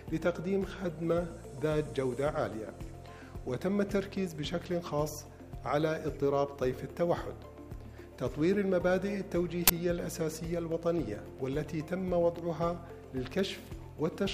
لتقديم خدمة ذات جودة عالية وتم التركيز بشكل خاص على اضطراب طيف التوحد تطوير المبادئ التوجيهية الأساسية الوطنية والتي تم وضعها للكشف والتشخيص